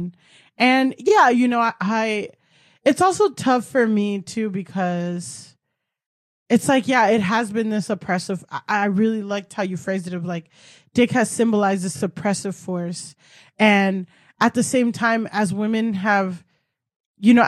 and yeah, you know I, I it's also tough for me too because it's like yeah it has been this oppressive I, I, really liked how you phrased it of like dick has symbolized this oppressive force and at the same time as women have you know